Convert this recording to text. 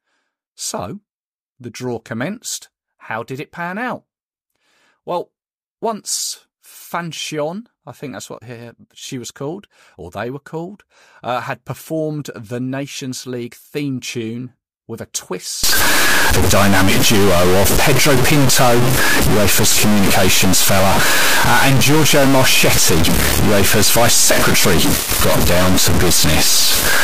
So the draw commenced. How did it pan out? Well, once Fanchion, I think that's what she was called, or they were called, uh, had performed the Nations League theme tune with a twist. The dynamic duo of Pedro Pinto, UEFA's communications fella, uh, and Giorgio Marchetti UEFA's vice secretary, got down to business.